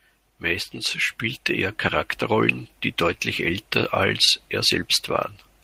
Meistens spielte er Charakterrollen, die deutlich älter als er selbst waren.